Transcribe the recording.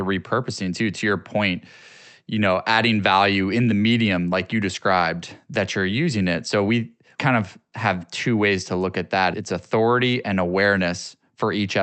repurposing too, to your point you know, adding value in the medium like you described that you're using it. So we kind of have two ways to look at that. It's authority and awareness for each